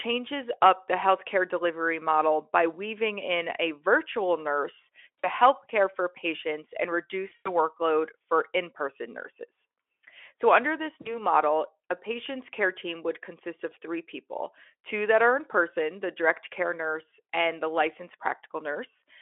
changes up the healthcare delivery model by weaving in a virtual nurse help care for patients and reduce the workload for in person nurses. So, under this model, a patient's care team would consist of three people two that are in person, the direct care nurse and the licensed practical nurse.